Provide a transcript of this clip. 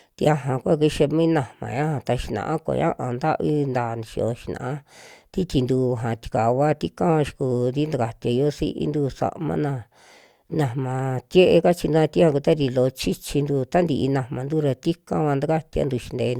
tiaja kua kixa mi najma ñaja ta xinaa koñaa ntavinta nixiyo xinaa, ti tintuu aja tikavua kivaa xiku'ri tikatia yuvasintu samana, najma tiee kachina tiaja kutari loo chichintu ta ntii najmantu ra tikava takatiantu xintentu